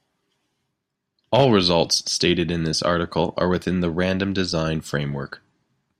All results stated in this article are within the random design framework.